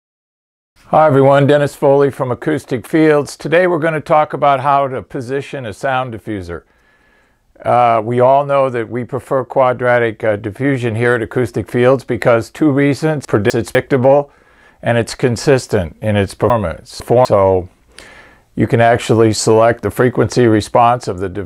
Hi everyone, Dennis Foley from Acoustic Fields. Today we're going to talk about how to position a sound diffuser. Uh, we all know that we prefer quadratic uh, diffusion here at Acoustic Fields because two reasons, it's predictable and it's consistent in its performance. So you can actually select the frequency response of the